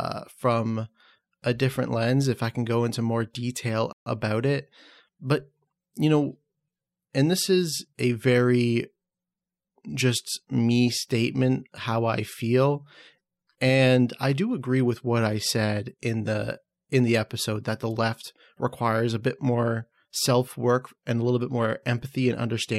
from a different lens if I can go into more detail about it. But, you know, and this is a very just me statement, how I feel. And I do agree with what I said in the in the episode that the left requires a bit more self work and a little bit more empathy and understanding